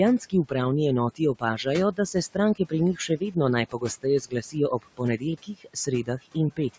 ljubljanski upravni enoti opažajo, da se stranke pri njih še vedno najpogosteje zglasijo ob ponedeljkih, sredah in